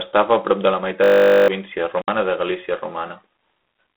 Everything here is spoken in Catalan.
abastava prop de la meitat província romana de Galícia romana.